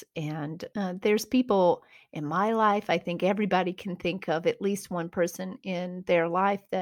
And uh, there's people in my life, I think everybody can think of at least one person in their life